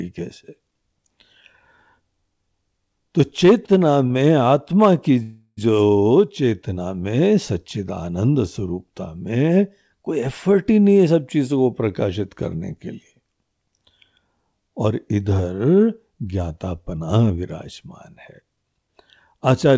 तरीके से तो चेतना में आत्मा की जो चेतना में सच्चिदानंद स्वरूपता में कोई एफर्ट ही नहीं है सब चीजों को प्रकाशित करने के लिए और इधर ज्ञातापना विराजमान है आचार्य